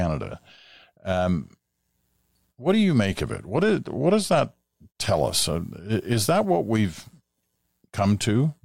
Canada. Um, what do you make of it? What is, what does that tell us? Uh, is that what we've come to,